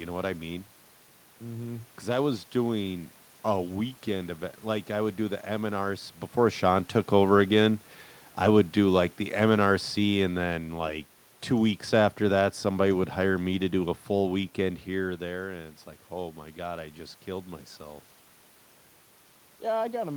You know what I mean? Because mm-hmm. I was doing a weekend event. Like I would do the M and R before Sean took over again. I would do like the MNRC and then like two weeks after that, somebody would hire me to do a full weekend here or there, and it's like, oh my god, I just killed myself. Yeah, I gotta